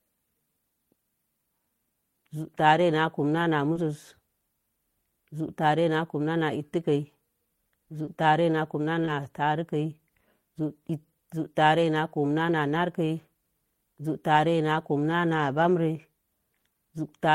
zu taarei na komna na muzi zu taarei na komna na ittəkə, zu taare na komna na tarakə, zu taare na komna na nakəi, zu taare na komna na gbanare, zu